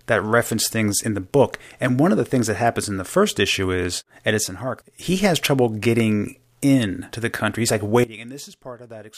that reference things in the book. And one of the things that happens in the first issue is Edison Hark, he has trouble getting in to the country. He's like waiting. And this is part of that